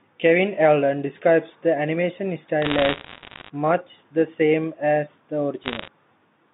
Kevin Eldon describes the animation style as 'much the same as the original'.